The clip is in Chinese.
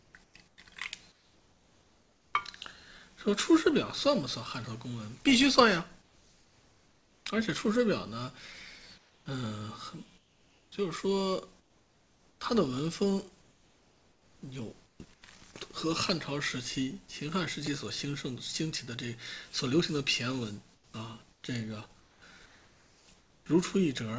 说《出师表》算不算汉朝公文？必须算呀！而且《出师表》呢，嗯，很，就是说它的文风有。和汉朝时期、秦汉时期所兴盛兴起的这所流行的骈文啊，这个如出一辙